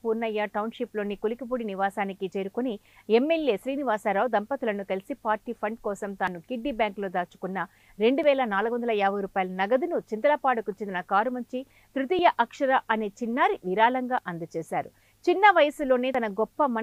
పూర్ణయ్య టౌన్షిప్లోని కులికిపూడి నివాసానికి చేరుకుని ఎమ్మెల్యే శ్రీనివాసరావు దంపతులను కలిసి పార్టీ ఫండ్ కోసం తాను కిడ్నీ బ్యాంకులో దాచుకున్న రెండు వేల నాలుగు వందల యాభై రూపాయల నగదును చింతలపాడుకు చెందిన కారు కారుమంచి తృతీయ అక్షర అనే చిన్నారి విరాళంగా అందజేశారు చిన్న వయసులోనే తన గొప్ప